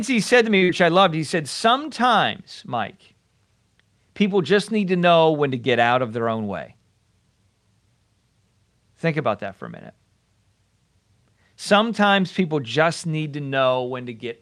he said to me, which I loved, he said, Sometimes, Mike, people just need to know when to get out of their own way. Think about that for a minute. Sometimes people just need to know when to get